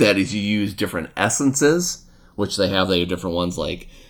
that is you use different essences, which they have. They have different ones like